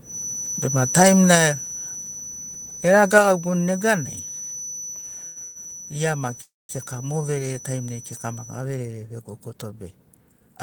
bema taim na eragagauguni neganai gia maki kika mo verere taiminai kika maki gaverere vegogoto be